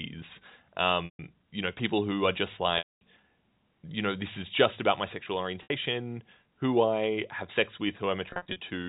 bees. Um, you know, people who are just like, you know, this is just about my sexual orientation, who I have sex with, who I'm attracted to,